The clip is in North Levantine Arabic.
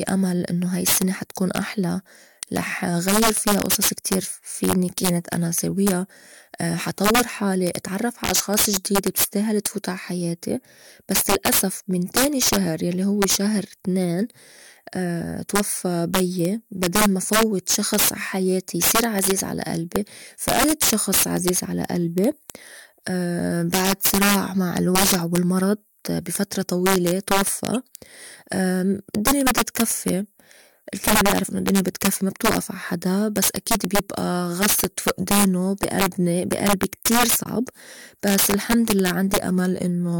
أمل إنّو هاي السّنة حا تكون أحلى لح غيّر فيا أصص كتير فيني كانت أنا ساويا حا طوّر حالي إتعرّف عا أشخاص جديدة بتستاهل تفوت عا حياتي بس للأسف من تاني شهر يلّي هوّ شهر اتنين توفّى بيي بدال ما فوّت شخص عا حياتي يصير عزيز على ألبي فئدت شخص عزيز على ألبي بعد صراع مع الوجع والمرض بي فترة طويلة توفّى، الدّني بدّا تكفّي الكل بيعرف إنّو الدّني بتكفّي ما بتوئف عا حدا بس أكد بيبئى غصّة فئدانو بي ألبنا بي ألبي كتير صعب بس الحمدلله عندي أمل إنّو